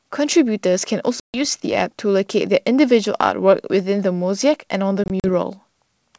contributors can also use the app to locate their individual artwork within the mosaic and on the mural